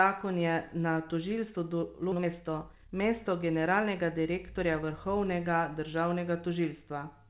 zakon je na tožilstvu določil mesto, mesto generalnega direktorja vrhovnega državnega tožilstva.